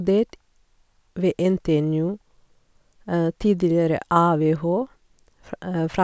studert ved NTNU, tidligere AVH, fra fra